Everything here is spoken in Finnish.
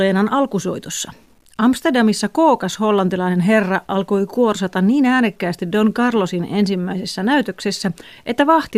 Bolenan alkusoitossa – Amsterdamissa kookas hollantilainen herra alkoi kuorsata niin äänekkäästi Don Carlosin ensimmäisessä näytöksessä, että